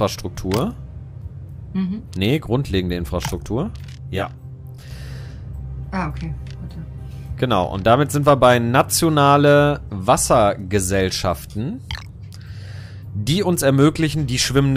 Infrastruktur. Mhm. Nee, grundlegende Infrastruktur. Ja. Ah, okay. Warte. Genau, und damit sind wir bei nationale Wassergesellschaften, die uns ermöglichen, die schwimmenden